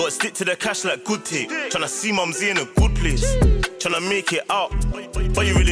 Gotta stick to the cash like good take. Tryna see mumsy in a good place. Tryna make it out. But you really